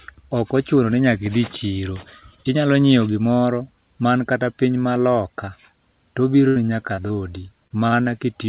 ok ochuno ni nyaki dhi chiro. Inyalo nyiewo gimoro man kata piny maloka tobiro ni nyake dhodi mana kitiyo